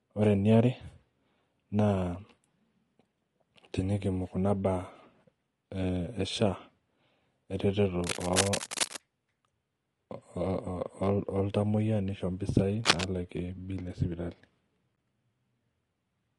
ore eniare na eimu kuna baa esha eretoto oltamoyia nisho mpisai nalakie bill esipitali.